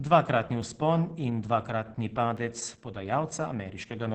Dvakratni vzpon in dvakratni padec podajalca ameriškega